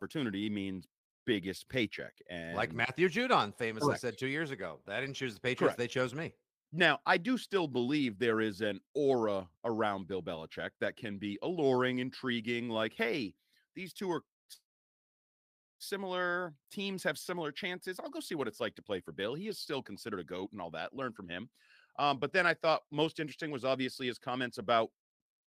opportunity means biggest paycheck. And like Matthew Judon famously correct. said two years ago, "That didn't choose the Patriots; correct. they chose me." Now, I do still believe there is an aura around Bill Belichick that can be alluring, intriguing, like, hey, these two are similar teams have similar chances. I'll go see what it's like to play for Bill. He is still considered a goat and all that. Learn from him. Um, but then I thought most interesting was obviously his comments about